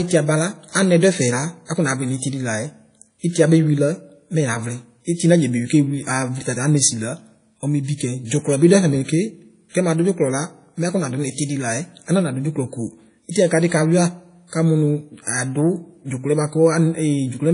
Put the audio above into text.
ayiti abalo anɛ dʋ ɛfɛ la akɔnavli nitidi layɛ itiɛ anewi lamɛ yavli iti nedze bewi kew ʋlila tata amɛ sila mebikɛ dzʋklɔ bi dʋa tamɛke kɛmatʋ dzʋklɔ lamɛ akɔnadʋ niti dili layɛ ananadʋ dzʋklɔ ko itiɛ kadi kadʋia kamʋnʋ adʋ dzɔklɔ bʋakʋ dzɔklɔɛ